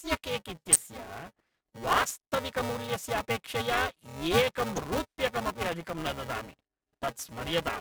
Cake इत्यस्य वास्तविकमूल्यस्य अपेक्षया एकं रूप्यकमपि अधिकं न ददामि। तत् स्मर्यताम्!